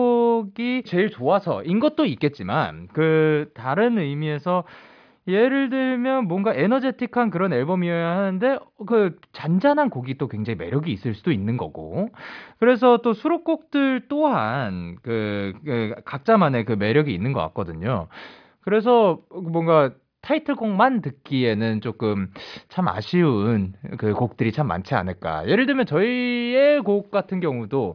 타이틀곡이 제일 좋아서인 것도 있겠지만 그 다른 의미에서 예를 들면 뭔가 에너제틱한 그런 앨범이어야 하는데 그 잔잔한 곡이 또 굉장히 매력이 있을 수도 있는 거고 그래서 또 수록곡들 또한 그, 그 각자만의 그 매력이 있는 것 같거든요. 그래서 뭔가 타이틀곡만 듣기에는 조금 참 아쉬운 그 곡들이 참 많지 않을까. 예를 들면 저희의 곡 같은 경우도